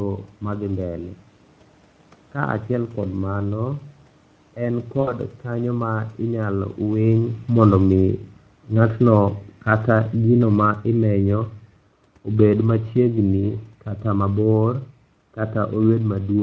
madhi mbele. Kaachiel kod mano, en kod kanyo ma inyalo winy mondo omi ng'atno kata gino ma imenyo obed machiegni kata mabor kata obed maduong'